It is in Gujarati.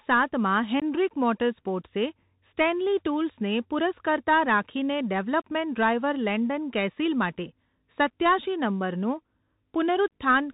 સાતમાં, હેન્ડ્રિક મોટરસ્પોર્ટ્સે સ્ટેનલી ટૂલ્સને પુરસ્કર્તા રાખીને ડેવલપમેન્ટ ડ્રાઇવર લેન્ડન કેસિલ માટે સત્યાશી નંબરનું પુનરુત્થાન